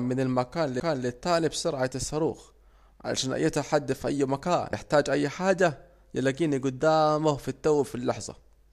من المكان للتاني بسرعة الساروخ، عشان اي حد هيحتاج حاجة يلاجيني جدامه في التو وفي اللحظة